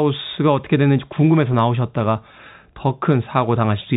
하우스가 어떻게 됐는지 궁금해서 나오셨다가 더큰 사고 당하실 수